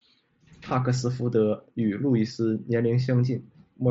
帕克斯福德与路易斯年龄相近，莫尔